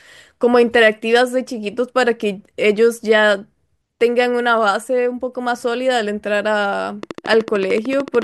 como interactivas de chiquitos para que ellos ya tengan una base un poco más sólida al entrar a, al colegio,